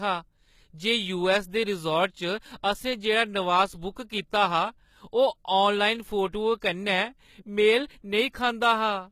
हा जे यूऐस्स दे रिसॉर्ट च असें जेह्ड़ा नवास बुक कीता हा ओह् आनलाइन फोटुएं कन्नै मेल नेईं खंदा हा।